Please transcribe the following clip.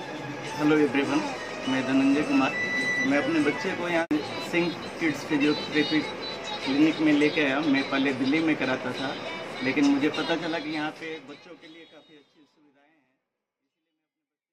hello everyone मैं धनंजय कुमार मैं अपने बच्चे को यहाँ सिंह किड्स फिजियोथेरेपी क्लिनिक में लेके आया मैं पहले दिल्ली में कराता था लेकिन मुझे पता चला कि यहाँ पे बच्चों के लिए काफ़ी अच्छी सुविधाएं हैं इसीलिए मैं अपने बच्चे